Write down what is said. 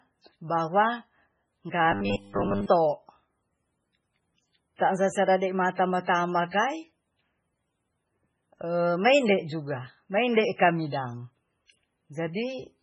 bahwa kami turomonto taansa saradei matmba-tamba kai meinde juga meinde kami dang jadi